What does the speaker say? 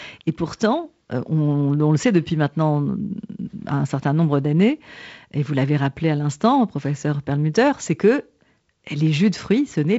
Et pourtant, euh, on, le sait depuis maintenant euh, un certain nombre d'années, et vous l'avez rappelé à l'instant, professeur Perlmutter, c'est que les jus de fruits, ce n'est